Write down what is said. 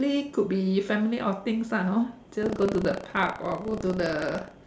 could be family outings lah hor just go to the park or go to the